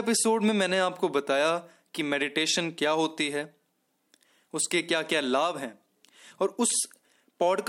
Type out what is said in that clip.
episode में मैंने आपको बताया कि मेडिटेशन क्या होती है उसके क्या क्या लाभ हैं और उस पॉडकास्ट